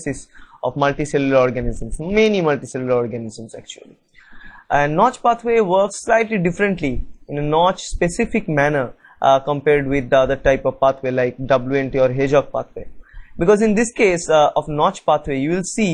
of multicellular organisms, many multicellular organisms actually. And notch pathway works slightly differently in a notch specific manner uh, compared with the other type of pathway like WNT or hedgehog pathway because in this case uh, of notch pathway you will see